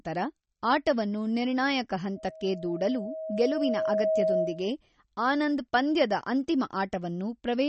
ನಂತರ, ಆಟವನ್ನು ನಿರ್ಣಾಯಕ ಹಂತಕ್ಕೆ ದೂಡಲು ಗೆಲುವಿನ ಅಗತ್ಯದೊಂದಿಗೆ ಆನಂದ್ ಪಂದ್ಯದ ಅಂತಿಮ ಆಟವನ್ನು